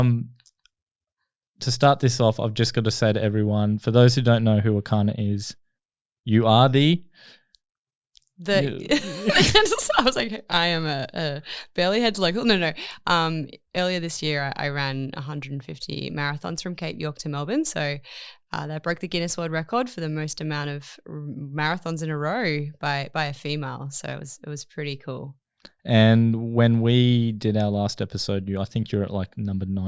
um, to start this off, I've just got to say to everyone, for those who don't know who Erchana is, you are the the I was like, I am a, a Burleigh Heads local. No, no. Um, earlier this year, I, I, ran 150 marathons from Cape York to Melbourne. So uh, that broke the Guinness World Record for the most amount of marathons in a row by by a female. So it was it was pretty cool. And when we did our last episode, you I think you're at like number